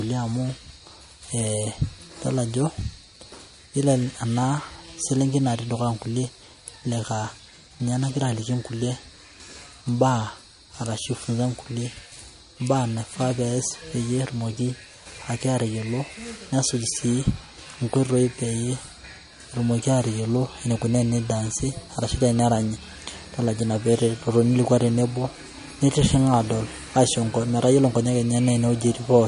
idol ajo ore enaselenkei natii dukuya nkulie ninye nagira aliki mbaa arashu lomon mbaa naifaa peasi nesuj si nkoitoi pitumoki ataasa tenerany mi iringa aisho nkonyek metaa ore nkonyek enyenak ninche